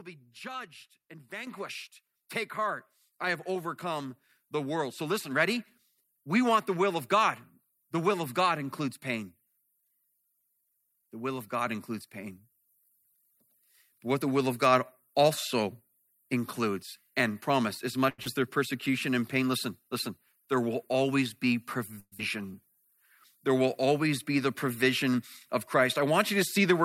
be judged and vanquished. Take heart. I have overcome the world. So listen, ready? We want the will of God. The will of God includes pain. The will of God includes pain. But what the will of God also includes and promise as much as their persecution and pain listen listen there will always be provision there will always be the provision of Christ. I want you to see the